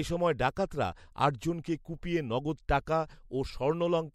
এ সময়ে ডাকাতরা আটজনকে কুপিয়ে নগদ টাকা ও স্বর্ণলংকার